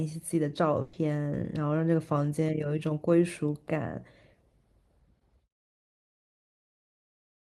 一些自己的照片，然后让这个房间有一种归属感。